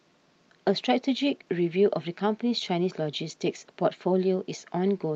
a strategic review of the company's Chinese logistics portfolio is ongoing